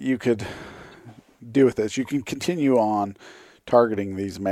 you could do with this. You can continue on targeting these